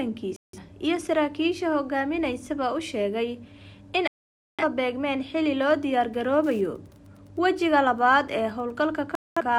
ciidankiisa iyo saraakiisha hogaaminaysaba u sheegay in beegmeen xili loo diyaargaroobayo wejiga labaad ee howlgalka ka dhanka